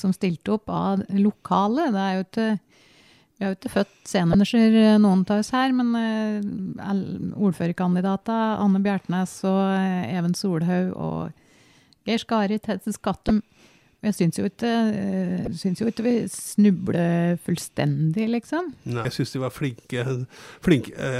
som stilte opp, av lokale. Det er jo ikke vi har jo ikke født scenemennesker, eh, noen av oss her, men ordførerkandidater Anne Bjertnæs og Even Solhaug og Geir Skari, Tete Skattum jeg syns jo, eh, jo ikke, vi snubler fullstendig, liksom. Nei, jeg syns de var flinke. flinke. Eh,